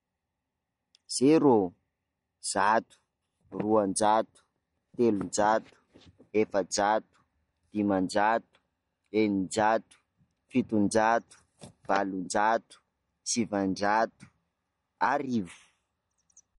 Zéro, zato, roanjato, telonjato, efajato, dimanjato, eninjato, fitonjato, valonjato, sivinjato, arivo.